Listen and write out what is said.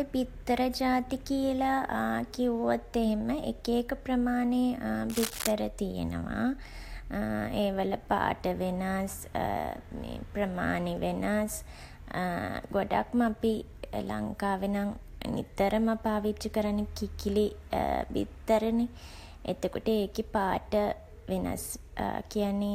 බිත්තර ජාති කියලා කිව්වොත් එහෙම එක එක ප්‍රමාණයේ බිත්තර තියනවා. ඒවල පාට වෙනස්. ප්‍රමාණෙ වෙනස්. ගොඩක්ම අපි ලංකාවේ නම් නිතරම පාවිච්චි කරන්නේ කිකිළි බිත්තර නේ. එතකොට ඒකෙ පාට වෙනස්. කියන්නේ